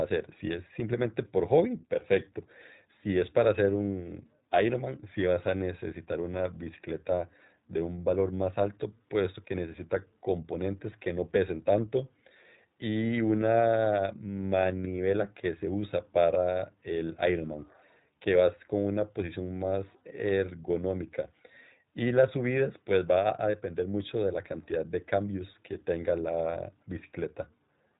hacer. Si es simplemente por hobby, perfecto. Si es para hacer un Ironman, si vas a necesitar una bicicleta de un valor más alto, puesto que necesita componentes que no pesen tanto y una manivela que se usa para el Ironman, que vas con una posición más ergonómica. Y las subidas, pues va a depender mucho de la cantidad de cambios que tenga la bicicleta,